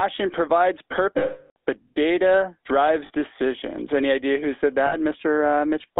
Passion provides purpose, but data drives decisions. Any idea who said that, Mr. Uh, Mitch